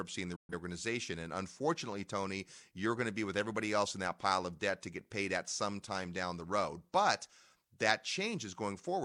and the reorganization. And unfortunately, Tony, you're going to be with everybody else in that pile of debt to get paid at some time down the road. But that changes going forward